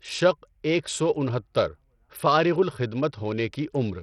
شق ایک سو انہتر - فارغ الخدمت ہونے کی عمر